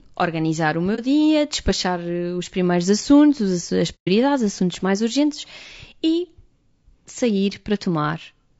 organizar o meu dia, despachar os primeiros assuntos, as prioridades, assuntos mais urgentes e sair para tomar